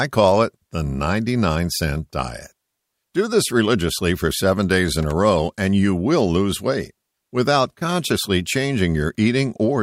I call it the 99 cent diet. Do this religiously for seven days in a row, and you will lose weight without consciously changing your eating or